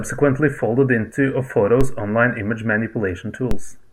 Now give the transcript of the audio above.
subsequently folded into Ofoto's online image manipulation tools.